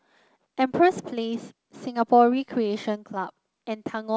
Empress Place Singapore Recreation Club and Tagore